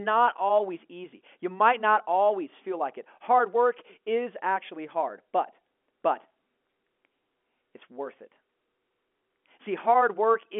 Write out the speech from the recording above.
not always easy. You might not always feel like it. Hard work is actually hard, but, but it's worth it. See, hard work